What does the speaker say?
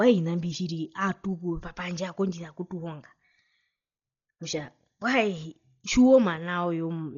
mbwae ovina mbi tjiri aatuho papa wandje aakondjisa okutuhonga kutja mbwae tjiwa omana